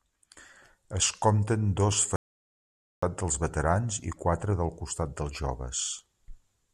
Es compten dos costat dels veterans i quatre del costat dels joves.